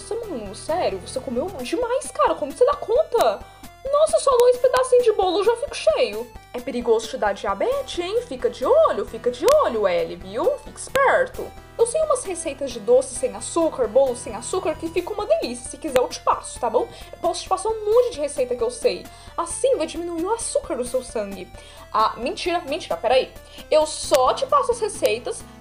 mano, sério, você comeu demais, cara, como você dá conta? Nossa, só dois pedacinhos de bolo, eu já fico cheio. É perigoso te dar diabetes, hein? Fica de olho, fica de olho, Ellie, viu? Fica esperto. Eu sei umas receitas de doce sem açúcar, bolo sem açúcar, que fica uma delícia. Se quiser, eu te passo, tá bom? Eu posso te passar um monte de receita que eu sei. Assim vai diminuir o açúcar do seu sangue. Ah, mentira, mentira, peraí. Eu só te passo as receitas